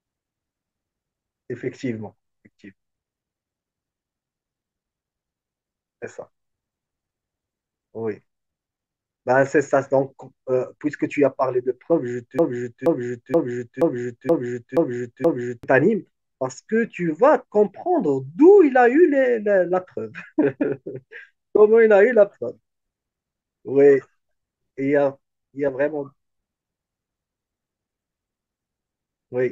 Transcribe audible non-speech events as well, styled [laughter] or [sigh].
effectivement. effectivement, C'est ça. Oui. Ben, c'est ça. Donc, euh, puisque tu as parlé de preuves, je te, cet anime parce que tu vas comprendre d'où il a eu les- la, la preuve. [laughs] Comment il a eu la preuve. Oui. Il y a, il y a vraiment. Oui,